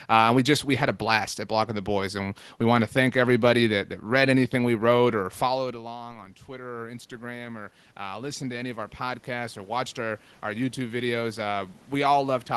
Uh, we just we had a blast at Blogging the Boys, and we want to thank everybody that, that read anything we wrote or followed along on Twitter or Instagram Instagram or uh, listened to any of our podcasts or watched our, our YouTube videos, uh, we all love talking